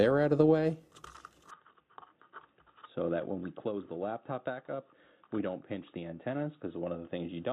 they're out of the way so that when we close the laptop back up we don't pinch the antennas because one of the things you don't